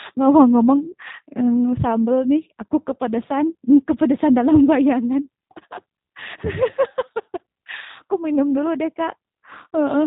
Ngomong-ngomong eh, sambal nih, aku kepedesan. Kepedesan dalam bayangan. Aku minum dulu deh, Kak. Heeh,